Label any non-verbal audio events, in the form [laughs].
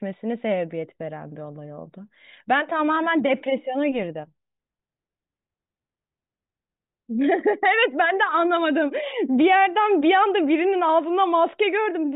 düşmesine sebebiyet veren bir olay oldu. Ben tamamen depresyona girdim. [laughs] Evet ben de anlamadım. Bir yerden bir anda birinin ağzında maske gördüm.